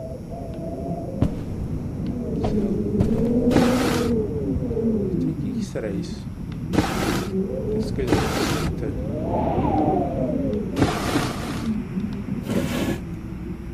O que será isso? As coisas